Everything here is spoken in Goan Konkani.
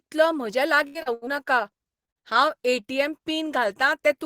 इतलो म्हज्या लागीं रावूं नाका! हांव ए. टी. एम. पिन घालतां तें